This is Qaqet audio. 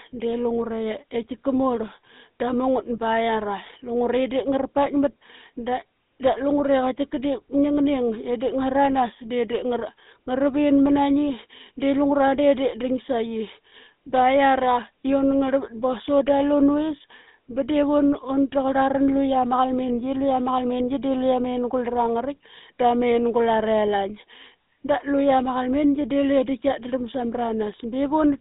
de tika lungure murl tamu ngat ba yiara, lungure de ngara paikmat da lungure qaitika diip ngingning i de ngaranas de di ngara vin mana ngi de lungura de diip ding sa qi. Ba yiara i una ngarl vat ba sunda unuvis ba div